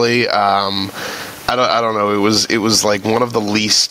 really. Um, I don't I don't know. It was it was like one of the least